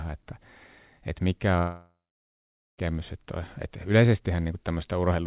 että että mikä näkemys. Että, että yleisestihän niin tämmöistä